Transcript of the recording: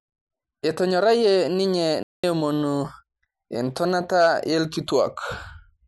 Etonyorayie ninye neomonu entonata orkituak